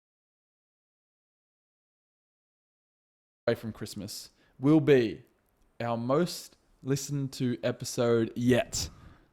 19th away from Christmas, will be our most listened to episode yet.